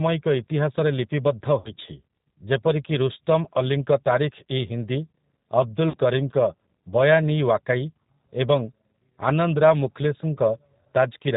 ଇତିହାସରେ ଲିପିବଦ୍ଧ ହୋଇଛି, ଯେପରିକି ରୁସ୍ତମ୍ ଅଲିଙ୍କ 'ତାରିଖ୍ ଇ ହିନ୍ଦୀ', ଅବ୍‌ଦୁଲ୍ କରିମ୍‌ଙ୍କ 'ବୟାନ୍ ଇ ୱାକାଇ' ଏବଂ ଆନନ୍ଦ୍ ରାମ୍ ମୁଖ୍‌ଲିସ୍‌ଙ୍କ 'ତାଜ୍‌କିରାରେ'